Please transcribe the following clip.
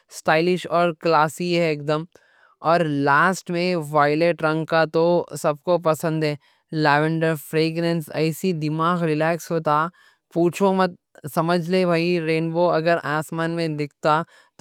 سٹائلش اور کلاسی ہے اکدم۔ اور لاسٹ میں وائلٹ رنگ کا تو سب کو پسند ہے، لیونڈر فریگرنس ایسی دماغ ریلیکس ہوتا۔ پوچھو مت، سمجھ لے بھائی، رینبو اگر آسمان میں دکھتا